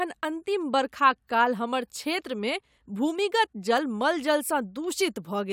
अन्तिम बरखाक काल हमर क्षेत्रमे भूमिगत जल मलजलसँ दूषित भऽ